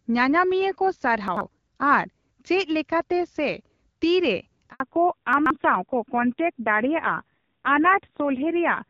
ᱧᱟᱧᱟᱢᱤᱭᱟᱹ ᱠᱚ ᱥᱟᱨᱦᱟᱣ ᱟᱨ ᱪᱮᱫ ᱞᱮᱠᱟᱛᱮ ᱥᱮ ᱛᱤᱨᱮ ᱟᱠᱚ ᱟᱢ ᱥᱟᱣ ᱠᱚ ᱠᱚᱱᱴᱮᱠᱴ ᱫᱟᱲᱮᱭᱟᱜᱼᱟ, ᱟᱱᱟᱴ ᱥᱚᱞᱦᱮ ᱨᱮᱭᱟᱜ